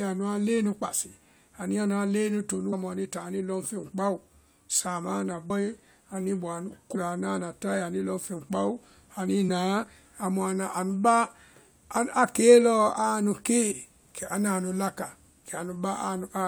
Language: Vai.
anuã leŋɛ nu kpasi. anu a nuã leŋɛ nu to nu anuĩ anuĩ lɔŋ feŋ kpao, sáamã anda bɔe anuĩ bɔ anuã kɔɛ bɛ nu la anda tae anuĩ lɔ feŋ kpao anuĩ naa amu anda anu baa anu aa kee lɔɔ aanu kee kɛ anu laká kɛ nu baa anu